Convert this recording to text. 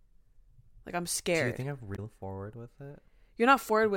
Like I'm scared. Do you think I'm real forward with it? You're not forward